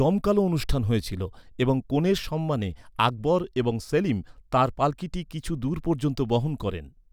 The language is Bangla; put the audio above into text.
জমকালো অনুষ্ঠান হয়েছিল এবং কনের সম্মানে আকবর এবং সেলিম তাঁর পাল্কিটি কিছু দূর পর্যন্ত বহন করেন।